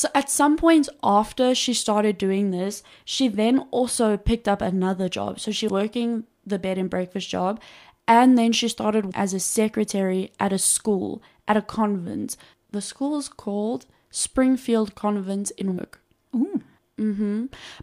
at some point after she started doing this, she then also picked up another job. So she working the bed and breakfast job, and then she started as a secretary at a school, at a convent. The school is called Springfield Convent in Mm-hmm.